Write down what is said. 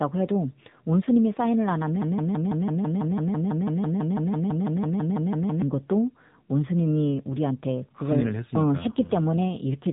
해도 원수님이 사인을 안 하면 된 것도 원수님이 우리한테 그걸 어, 했기 음. 때문에 이렇게